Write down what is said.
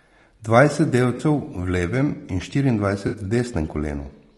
Dvajset delcev v levem in štiriindvajset v desnem kolenu.